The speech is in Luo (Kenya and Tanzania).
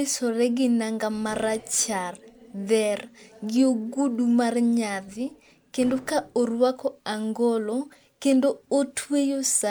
ondisore gi nanga marachar dher gi ogudu mar nyadhi kendo ka orwako angolo kendo otweyo saa